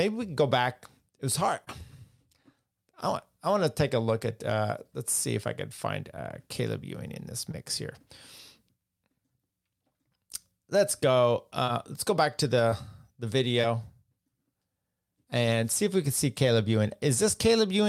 maybe we can go back. It was hard. I want I want to take a look at. Uh, let's see if I can find uh, Caleb Ewan in this mix here let's go. Uh, let's go back to the the video and see if we can see Caleb Ewan. Is this Caleb Ewan